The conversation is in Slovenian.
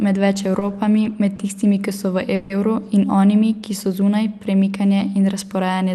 med več Evropami, med tistimi, ki so v evru, in onimi, ki so zunaj, premikanje in razporejanje